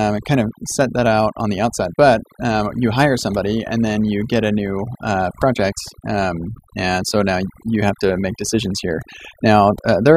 um, kind of set that out on the outside, but um, you hire somebody and then you get a new uh, project. Um, and so now you have to make decisions here. Now, uh, there are